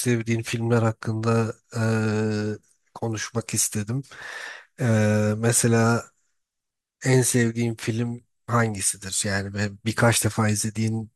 sevdiğim filmler hakkında e, konuşmak istedim. Ee, mesela en sevdiğim film hangisidir? Yani ve birkaç defa izlediğin